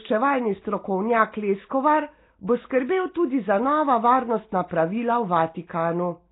strokovnjak Leskovar bo skrbel tudi za nova varnostna pravila v Vatikanu.